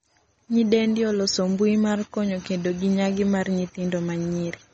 Nyidendi oloso mbui mar konyo kedo gi nyangi mar nyithindo ma nyisi